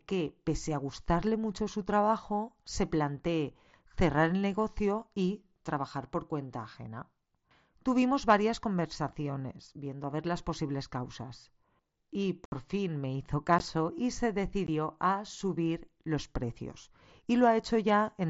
que, pese a gustarle mucho su trabajo, se plantee cerrar el negocio y trabajar por cuenta ajena. Tuvimos varias conversaciones, viendo a ver las posibles causas. Y por fin me hizo caso y se decidió a subir los precios. Y lo ha hecho ya en